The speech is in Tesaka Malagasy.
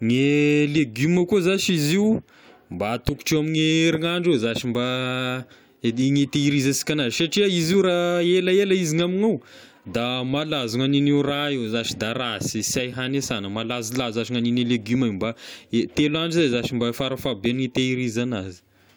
Gne legioma koa zashy izy io mba atokotry eo amin'ny herinandro eo zashy mba dini- gn'hitehirizansika anazy satria izy io raha ela ela izy ny amignao da malazo ny hagnin'io raha io zashy da rasy sy hay hagny e sana, malazolazo ashy ny an' io legioma io mba i- telo andro zay zashy mba farafahabe ny hitehirizana azy.